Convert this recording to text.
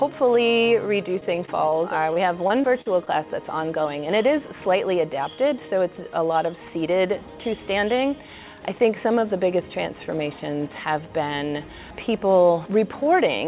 hopefully reducing falls. Uh, we have one virtual class that's ongoing, and it is slightly adapted, so it's a lot of seated to standing. I think some of the biggest transformations have been people reporting